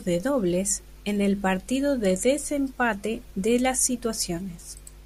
de dobles en el partido de desempate de las situaciones.